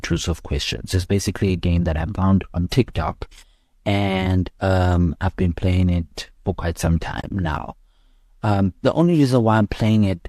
intrusive questions. It's basically a game that I found on TikTok. And um, I've been playing it for quite some time now. Um, the only reason why I'm playing it